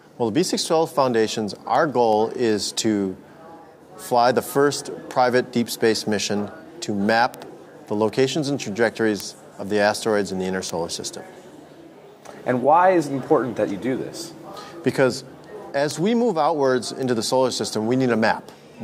Well, the B612 Foundation's our goal is to fly the first private deep space mission to map the locations and trajectories of the asteroids in the inner solar system. And why is it important that you do this? Because as we move outwards into the solar system, we need a map.